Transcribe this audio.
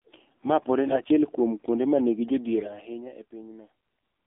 Ma pod en achiel kuom kuonde ma nigi jodhier ahinya e pinyno.